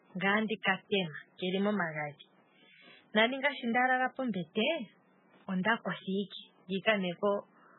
ngaye andika tema keli momagadhi, nani nangaye shi nda lala pombete, onda kotha ike. ngiika ne ko-